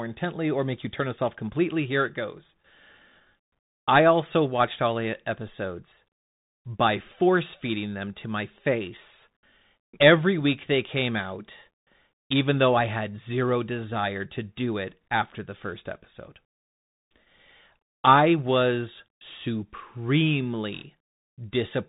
intently or make you turn us off completely. Here it goes. I also watched all the episodes by force feeding them to my face every week they came out, even though I had zero desire to do it after the first episode. I was supremely